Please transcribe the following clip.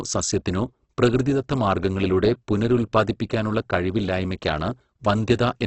സസ്യത്തിനോ പ്രകൃതിദത്ത മാർഗങ്ങളിലൂടെ പുനരുൽപ്പാദിപ്പിക്കാനുള്ള കഴിവില്ലായ്മയ്ക്കാണ് വന്ധ്യത